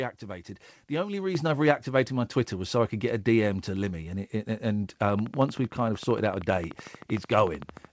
reactivated. The only reason I've reactivated my Twitter was so I could get a DM to Limmy, and it, it, and um, once we've kind of sorted out a date, it's going again,